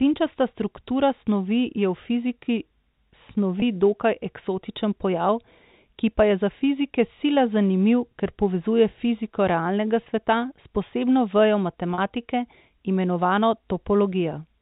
Vrtinčasta struktura snovi je v fiziki snovi dokaj eksotičen pojav, ki pa je za fizike sila zanimiv, ker povezuje fiziko realnega sveta s posebno vejo matematike, imenovano topologija.